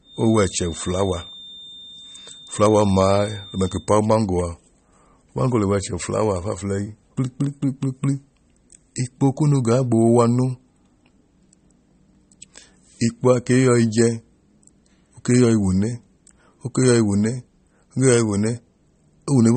owẹẹchẹ uflower, uflower ọmai ọdan ki paa umango a umango le bẹchẹ uflower afaafuleyi kpli kpli kpli kpli kpli ikpo kunu gaa gboo wanu ikpo a kei yọi je okei yọi nwune okee yọi nwune okee yọi nwune onwune